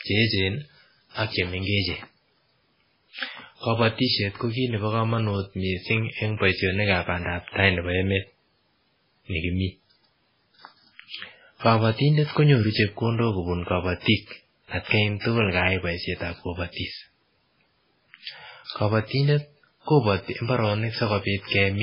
kabotik cheecheni ak chemengechen kabotishet kokit nepokomonut mising en boishonikab bandaptai nebo emet nekimi kabotindet konyoru chepkondok kobun kabotik atkan tugul kayai boishetab kobotis kabotindet koboti mbaronik sikopit kemin